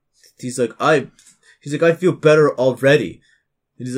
He's like I, he's like I feel better already. And he's